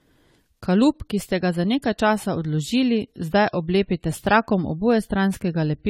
Kalup, ki ste ga za nekaj časa odložili, zdaj oblepite s trakom obojestranskega